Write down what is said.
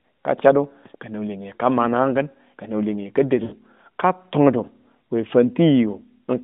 ka chadu ka namg wule niye ka ma nang kin ka nang wule niye ka dadu ka tungdu we fantiyu n